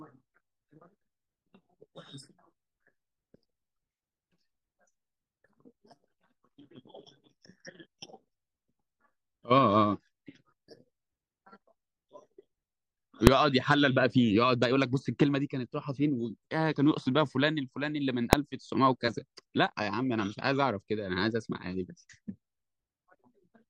اه اه ويقعد يحلل بقى فيه يقعد بقى يقول لك بص الكلمه دي كانت رايحه فين و... آه كان يقصد بقى فلان الفلاني اللي من 1900 وكذا لا يا عم انا مش عايز اعرف كده انا عايز اسمع عادي بس